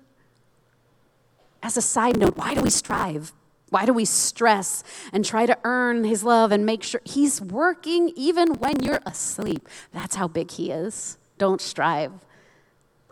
As a side note, why do we strive? Why do we stress and try to earn His love and make sure He's working even when you're asleep? That's how big He is. Don't strive,